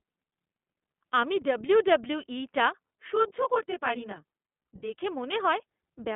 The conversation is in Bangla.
আমি ডব্লুডব্লুই টা সহ্য করতে পারি না। দেখে মনে হয়